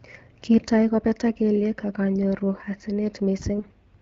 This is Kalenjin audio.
Kitoi kobetak kelyek ak anyoru asenet mising.